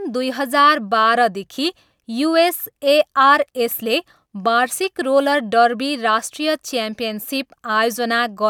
दुई हजार बाह्रदेखि, युएसएआरएसले वार्षिक रोलर डर्बी राष्ट्रिय च्याम्पियनसिप आयोजना